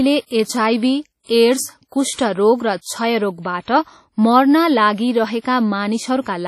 HIV, AIDS, कुष्ठरोग र क्षयरोगबाट मर्न लागिरहेका मानिसहरूका